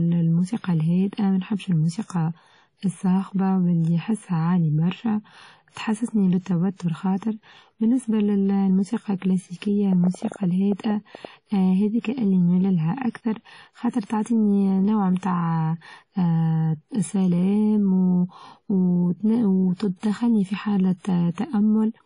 الموسيقى الهادئة ما نحبش الموسيقى الصاخبة واللى أحسها عالية مرة تحسسني بالتوتر خاطر، بالنسبة للموسيقى الكلاسيكية الموسيقى الهادئة آآ هاذيكا اللى نميل لها أكثر خاطر تعطينى نوع تاع آآ سلام وتدخلنى في حالة تأمل.